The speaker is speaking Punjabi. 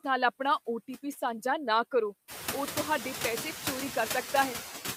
ਨਾਲ ਆਪਣਾ ਓ. ਟੀ. ਪੀ. ਸਾਂਝਾ ਨਾ ਕਰੋ। ਉਹ ਤੁਹਾਡੇ ਪੈਸੇ ਚੋਰੀ ਕਰ ਸਕਦਾ ਹੈ।